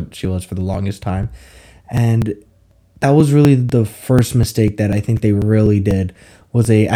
she was for the longest time. And that was really the first mistake that I think they really did was they